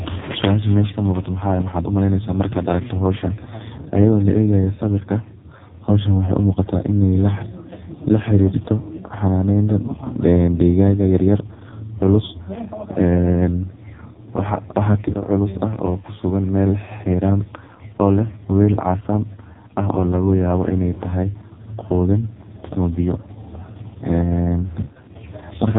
Siasha mesha kamuqata maxaa waye maxaa u maleynesa marka aragto hoshan ayada oo laegayo sawirka hoshan waxee u muqataa sawirkan laxirito xananeta digaga yar yar culus ee waxaa tira culus kusugan oo leh wel casan oo laga yawa in ee tahay qudhin ama biyo ee marka